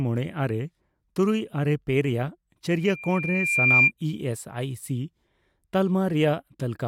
ᱢᱚᱬᱮ ᱟᱨᱮ ᱛᱩᱨᱩᱭ ᱟᱨᱮ ᱯᱮ ᱨᱮᱭᱟᱜ ᱪᱟᱹᱨᱭᱳ ᱠᱚᱬᱨᱮ ᱥᱟᱱᱟᱢ ᱤ ᱮᱥ ᱟᱭ ᱥᱤ ᱛᱟᱞᱢᱟ ᱨᱮᱭᱟᱜ ᱛᱟᱞᱠᱟᱹ